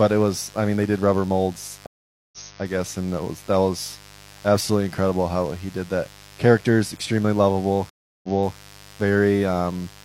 but it was. I mean, they did rubber molds, I guess, and that was that was absolutely incredible how he did that. Characters extremely lovable, very um,